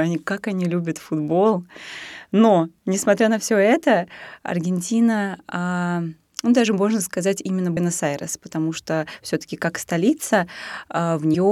они, как они любят футбол. Но, несмотря на все это, Аргентина, а, ну, даже можно сказать именно Буэнос-Айрес, потому что все-таки как столица а, в нее